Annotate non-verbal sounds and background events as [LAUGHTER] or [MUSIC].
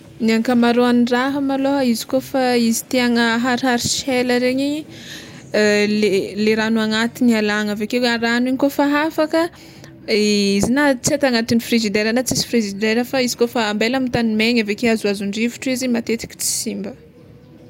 Ny ankamaroan'ny raha malôha izy kôfa izy tiagna ahariharitry hela regny [HESITATION] le ragno agnatigny alagna, aveke a ragno igny kôfa afaka [HESITATION] izy na tsy atao agnatin'ny frizidera na tsisy frizidera fa izy kôfa ambela amy tany megna aveke azoazon'ny rivotro izy matetiky tsy simba.